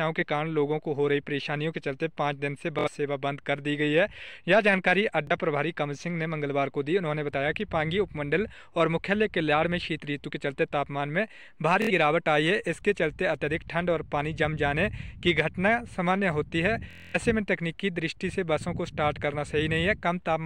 के कारण लोगों को हो रही परेशानियों के चलते पाँच दिन से सेवा बंद बंद कर दी गई है यह जानकारी अड्डा प्रभारी कमल सिंह ने मंगलवार को दी उन्होंने बताया कि पांगी उपमंडल और मुख्यालय किल्याड़ में शीत ऋतु के चलते तापमान में भारी गिरावट आई है इसके चलते अत्यधिक ठंड और पानी जम जाने की घटना सामान्य होती है ऐसे में तकनीकी दृष्टि से बसों को स्टार्ट करना सही नहीं है कम तापमान